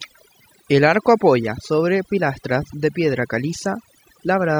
El arco apoya sobre pilastras de piedra caliza labradas